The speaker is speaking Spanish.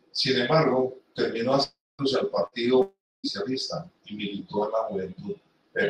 Sin embargo, terminó acercándose al partido Justicialista, y militó en la Juventud